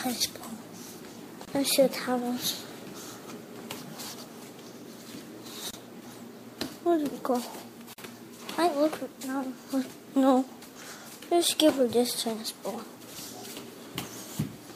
touch. I should where would it go? I look now. No. Just give her this tennis ball.